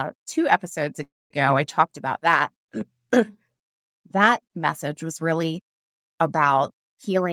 two episodes ago, I talked about that. that message was really about healing